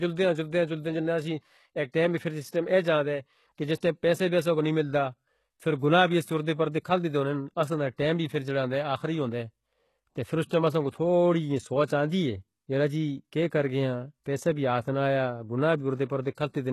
جھل دے ہیں، جھل دے ہیں، جھل دے ہیں، ایک ٹائم پھر سسٹم ایہہ جاندے ہیں، کہ جس طرح پیسے پیسہ کو نہیں ملتا، پھر گناہ بھی اس اردے پر دے کھال دی دونے ہیں، اس دن ٹائم بھی پھر جاندے ہیں، آخری ہوندے ہیں، پھر اس ٹائم سانوں کو تھوڑی سوچ آندی ہے، کہ کیا کر گئے ہیں، پیسہ بھی آتا ہے، گناہ بھی اردے پر دے کھال دی دن